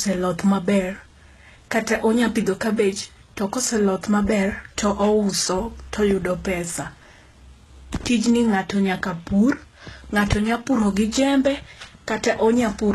koseloth maber kata onyalo pidho kabich to ka oseloth maber to ouso toyudo pesa. Tijni ng'ato nyaka pur, ng'ato nyalo puro gi jembe, kata onyalo puro